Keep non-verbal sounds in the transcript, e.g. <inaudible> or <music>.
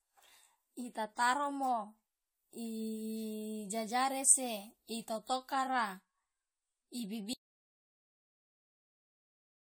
<noise> itataromo ijajarese itotokara ibibiru.